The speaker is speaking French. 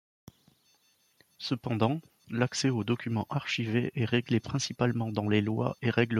Cependant l'accès aux documents archivés est réglé principalement dans les lois et règlements